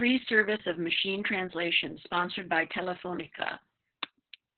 free service of machine translation sponsored by Telefónica.